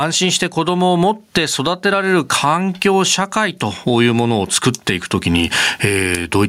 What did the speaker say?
安心して子供を持って育てられる環境社会というものを作っていくときに、えー、どうい